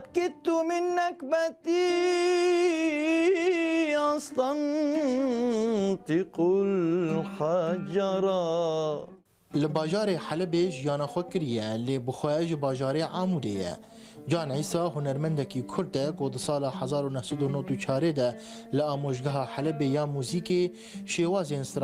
كدت من نكبتي أستنطق الحجرا لباجار حلب جیانا خو کریه لی بخواه جی باجار عاموده یه. جان عیسا هنرمندکی کرده گود سال 1994 ده لآموشگاه حلب یا موزیکی شیواز